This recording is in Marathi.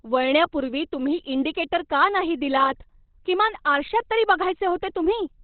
वळण्यापूर्वी तुम्ही इंडिकेटर का नाही दिलात? किमान आरशात तरी बघायचे होते तुम्ही.